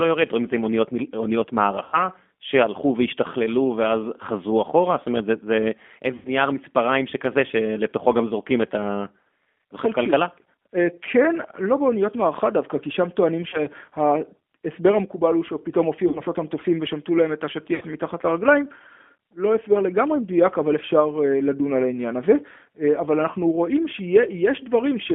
יורדת, רואים את זה עם אוניות, אוניות מערכה. שהלכו והשתכללו ואז חזרו אחורה? זאת אומרת, זה, זה אבן יער מספריים שכזה, שלתוכו גם זורקים את ה... בחלק כלכלה? אה, כן, לא באוניות מערכה דווקא, כי שם טוענים שההסבר המקובל הוא שפתאום הופיעו נוסעות המטוסים ושמטו להם את השטיח מתחת לרגליים. לא הסבר לגמרי מדויק, אבל אפשר אה, לדון על העניין הזה. אה, אבל אנחנו רואים שיש דברים